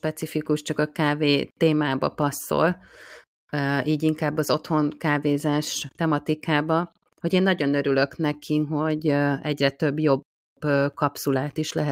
specifikus, csak a kávé témába passzol, így inkább az otthon kávézás tematikába, hogy én nagyon örülök neki, hogy egyre több jobb kapszulát is lehet